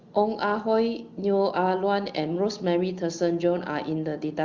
Ong Ah Hoi Neo Ah Luan and Rosemary Tessensohn Are in The